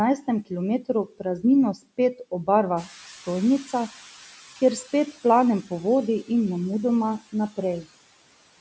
petnajstem kilometru praznino spet obarva stojnica, kjer spet planem po vodi in nemudoma naprej.